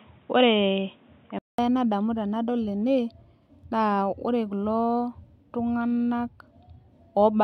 ore embaye nadamu tenadol ena naa ore kulo tung'anak